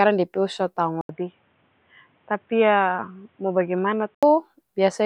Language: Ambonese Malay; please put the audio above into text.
skarang dpo su satu taong labe, tapi yah mo bagimana to biasa